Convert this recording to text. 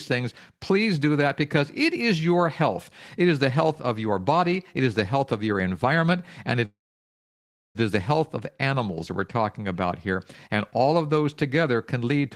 things, please do that because it is your health. It is the health of your body, it is the health of your environment, and it is the health of animals that we're talking about here. And all of those together can lead